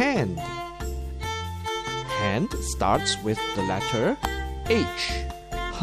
hand. Hand starts with the letter H.